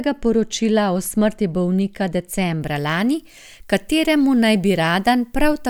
poročila o smrti bolnika decembra lani, kateremu naj bi Radan prav